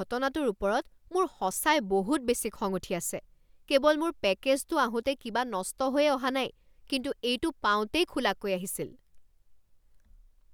ঘটনাটোৰ ওপৰত মোৰ সঁচাই বহুত বেছি খং উঠি আছে। কেৱল মোৰ পেকেজটো আহোঁতে কিবা নষ্ট হৈয়ে অহা নাই কিন্তু এইটো পাওঁতেই খোলাকৈ আহিছিল।